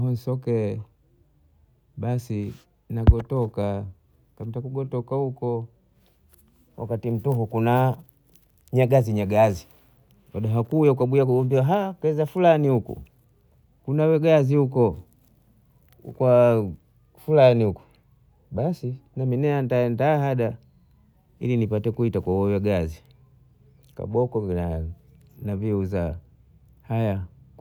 nsoke, basi nagotoka nagotoka huko wakati ntuhu kuna nyagazi nyagazi wada kue kawia kawia!! kaiza Fulani huku kuna wagazi huko kwa Fulani huko basi na mie ntahadaha ili nipate kuitwa kwa huyo gazi, ka boko nlaha na viuza haya